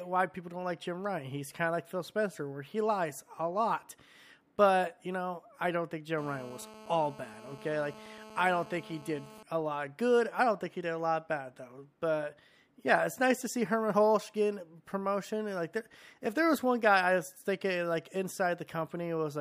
why people don't like Jim Ryan. He's kind of like Phil Spencer, where he lies a lot. But, you know, I don't think Jim Ryan was all bad, okay? Like, I don't think he did a lot of good. I don't think he did a lot bad, though. But yeah, it's nice to see Hermen Hulst getting promotion. And like, there, if there was one guy I was thinking like inside the company it was